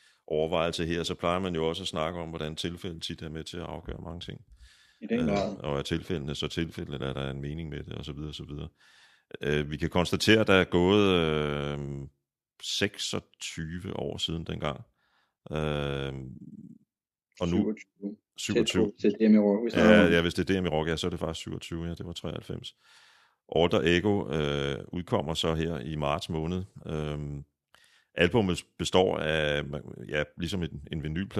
overvejelse her, så plejer man jo også at snakke om, hvordan tilfældet tit er med til at afgøre mange ting. I den grad. Øh, og er tilfældene så tilfældet, er der en mening med det, osv. osv. Øh, vi kan konstatere, at der er gået øh, 26 år siden dengang. Øh, og nu 27. 27. Til DM i Rock. Ja, ja, hvis det er DM i Rock, ja, så er det faktisk 27, ja, det var 93. Alter Ego øh, udkommer så her i marts måned. Øhm, albumet består af, ja, ligesom en, en vinylplade